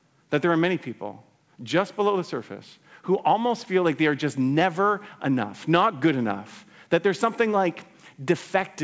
That there are many people just below the surface who almost feel like they are just never enough, not good enough, that there's something like defective